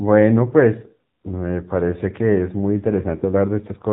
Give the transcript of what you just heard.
Bueno, pues me parece que es muy interesante hablar de estas cosas,